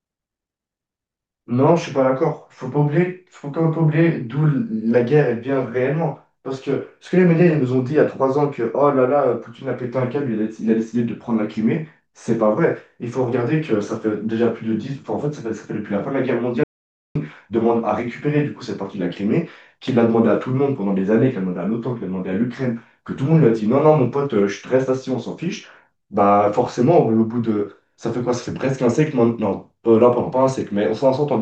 Non, je suis pas d'accord. Faut pas oublier, faut pas oublier d'où la guerre elle vient réellement. Parce que ce que les médias ils nous ont dit il y a trois ans que oh là là, Poutine a pété un câble, il a, il a décidé de prendre la Crimée, c'est pas vrai. Il faut regarder que ça fait déjà plus de 10, enfin, en fait, ça fait, ça fait depuis la fin de la guerre mondiale demande à récupérer du coup cette partie de la Crimée, qu'il l'a demandé à tout le monde pendant des années, qu'il a demandé à l'OTAN, qu'il a demandé à l'Ukraine, que tout le monde lui a dit non, non, mon pote, euh, je te reste assis, on s'en fiche. Bah forcément, au bout de. Ça fait quoi? Ça fait presque un siècle maintenant euh, là, pendant pas, c'est que, mais on s'en entend